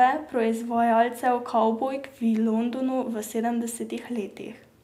proizvajalcev kavbojk v Londonu v sedemdesetih letih.